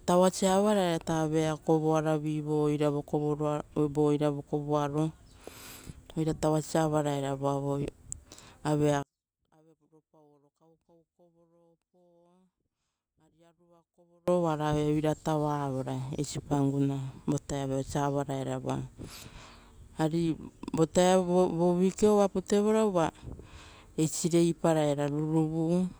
tauvasa avaraera aueia kovoaravi vo oira vokoroarovi vo oira vokovoaro oira taurasa avaraeva vo avero pauoro kaukau kororo, opo ari arua komoro oaraia oira tauravora eisi panguna vo taeruia vutaia vosia avavaera voa. Ari vo taeruo vutao vo weekio kovo oa putevora uva eisire iparaera ruruvu